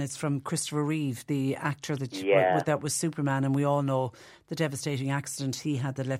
it's from Christopher Reeve, the actor that yeah. that was Superman, and we all know the devastating accident he had that left